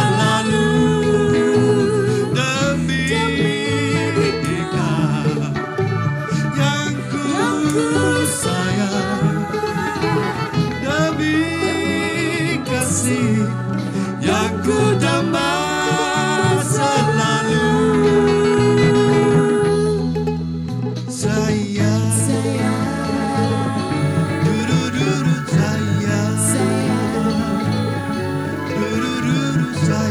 kutamba